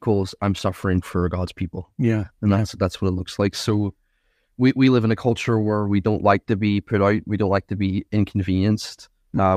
equals I'm suffering for God's people. Yeah. And that's yeah. that's what it looks like. So we, we live in a culture where we don't like to be put out, we don't like to be inconvenienced. Mm. Uh,